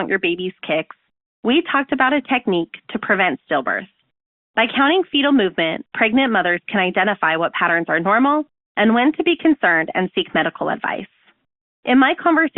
Your Baby's Kicks, we talked about a technique to prevent stillbirth. By counting fetal movement, pregnant mothers can identify what patterns are normal and when to be concerned and seek medical advice. In my conversation